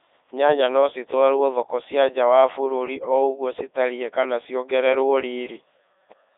Nyanya no citwarũo thoko cia nja wa bũrũri ouguo citariĩ kana ciongererwo riri